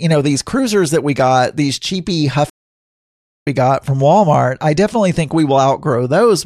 you know, these cruisers that we got, these cheapy, huffy we got from Walmart, I definitely think we will outgrow those